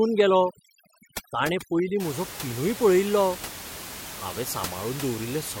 गेलो. ताणें पयलीं म्हजो पिनूय पळयिल्लो. हांवें सांबाळून दवरिल्ले